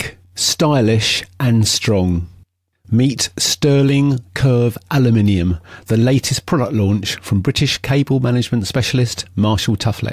stylish, and strong. Meet Sterling Curve Aluminium, the latest product launch from British cable management specialist Marshall Tufflex.